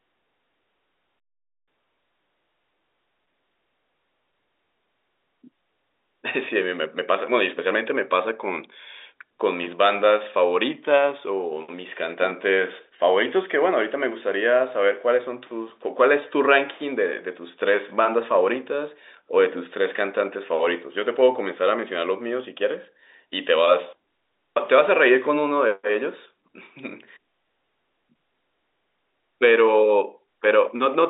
Sí, a mí me, me pasa, bueno, y especialmente me pasa con, con mis bandas favoritas o mis cantantes favoritos, que bueno, ahorita me gustaría saber cuáles son tus, cu- cuál es tu ranking de, de tus tres bandas favoritas o de tus tres cantantes favoritos. Yo te puedo comenzar a mencionar los míos si quieres y te vas, te vas a reír con uno de ellos. Pero, pero no, no